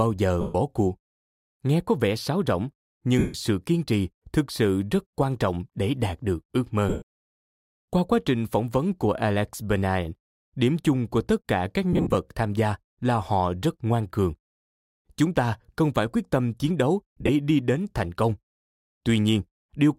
bao giờ bỏ cuộc. Nghe có vẻ sáo rỗng, nhưng sự kiên trì thực sự rất quan trọng để đạt được ước mơ. Qua quá trình phỏng vấn của Alex Benign, điểm chung của tất cả các nhân vật tham gia là họ rất ngoan cường. Chúng ta cần phải quyết tâm chiến đấu để đi đến thành công. Tuy nhiên, điều